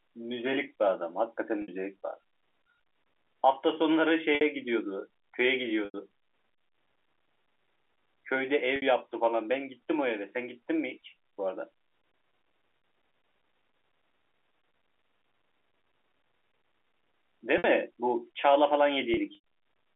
Müzelik bir adam. Hakikaten müzelik bir adam. Hafta sonları şeye gidiyordu. Köye gidiyordu. Köyde ev yaptı falan. Ben gittim o eve. Sen gittin mi hiç bu arada? Değil mi? Bu Çağla falan yediydik.